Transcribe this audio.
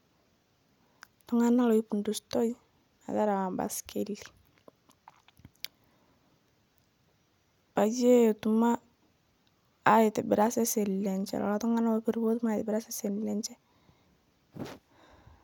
ltung'ana loipundustoi metarawa mpaskeli peyie etum aitibiraa seseni lenshe lolo tung'ana lopiru peetum aitibira seseni lenshe.